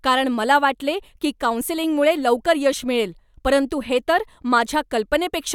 कारण मला वाटले की काउंसेलिंगमुळे लवकर यश मिळेल, परंतु हे तर माझ्या कल्पनेपेक्षाही